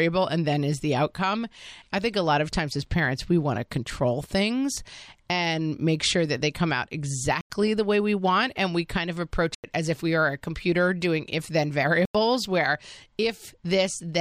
and then is the outcome. I think a lot of times as parents, we want to control things and make sure that they come out exactly the way we want. And we kind of approach it as if we are a computer doing if then variables, where if this,